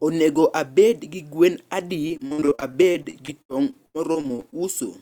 onego abed gi gwen adi mondo abed gi tong moromo uso?